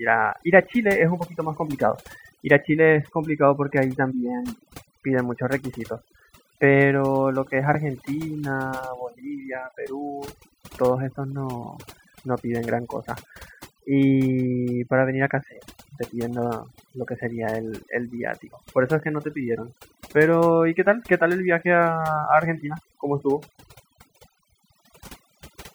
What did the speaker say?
Ir a, ir a Chile es un poquito más complicado. Ir a Chile es complicado porque ahí también piden muchos requisitos. Pero lo que es Argentina, Bolivia, Perú, todos estos no, no piden gran cosa. Y para venir a Casé te pidiendo lo, que sería el, el viático. Por eso es que no te pidieron. Pero, ¿y qué tal? ¿Qué tal el viaje a, a Argentina? ¿Cómo estuvo?